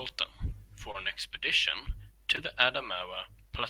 sultan for an expedition to the Adamawa